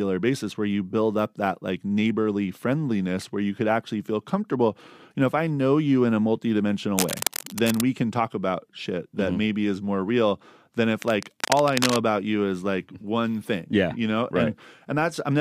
basis where you build up that like neighborly friendliness where you could actually feel comfortable you know if i know you in a multidimensional way then we can talk about shit that mm-hmm. maybe is more real than if like all i know about you is like one thing yeah you know right. and, and that's i'm